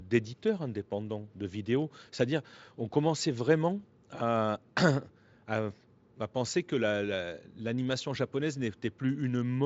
d'éditeurs indépendants de vidéos. C'est-à-dire, on commençait vraiment à penser que l'animation japonaise n'était plus une mode